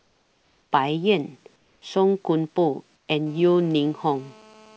Bai Yan Song Koon Poh and Yeo Ning Hong